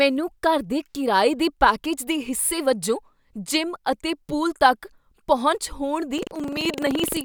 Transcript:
ਮੈਨੂੰ ਘਰ ਦੇ ਕਿਰਾਏ ਦੇ ਪੈਕੇਜ ਦੇ ਹਿੱਸੇ ਵਜੋਂ ਜਿਮ ਅਤੇ ਪੂਲ ਤੱਕ ਪਹੁੰਚ ਹੋਣ ਦੀ ਉਮੀਦ ਨਹੀਂ ਸੀ।